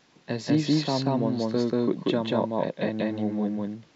as if some monster could jump out at any moment